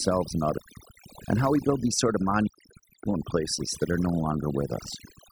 ourselves and others, and how we build these sort of monuments people and places that are no longer with us.